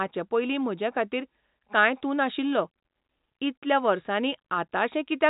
हाचे पयलीं म्हजेखातीर कांय तूं नाशिल्लो. इतल्या वर्सांनी आतांशें कित्याक